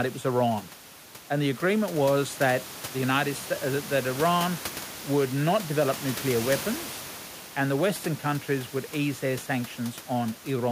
it was Iran. And the agreement was that the United St- uh, that Iran would not develop nuclear weapons, and the Western countries would ease their sanctions on Iran.